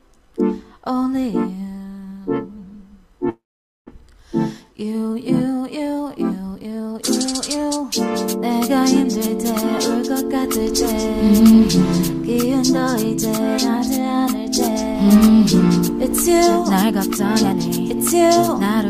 Only you. You, you, you, you, you, you, you. 내가 힘들 때울것 같을 때 기운도 이제 나지 않을 때 It's you. 날 걱정하니. It's you.